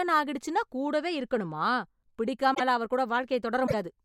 ஆகிடுச்சுனா கூடவே இருக்கணுமா, பிடிக்காம என்னால அவர் கூட வாழ்க்கையத் தொடர முடியாது.